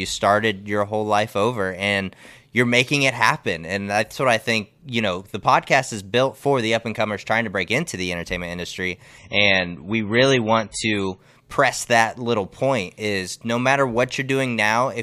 You started your whole life over, and you're making it happen. And that's what I think, you know, the podcast is built for the up and comers trying to break into the entertainment industry. And we really want to press that little point is no matter what you're doing now, if